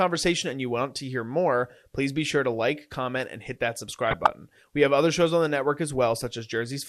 conversation and you want to hear more, please be sure to like, comment, and hit that subscribe button. We have other shows on the network as well, such as Jersey's